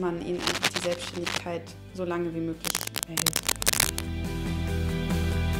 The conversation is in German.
man ihnen einfach die Selbstständigkeit so lange wie möglich erhält.